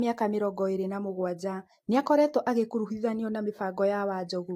mĩaka mĩrongo ĩrĩ na mũgwanja nĩakoretwo agĩkuruhithanio na mĩbango ya Wanjogu.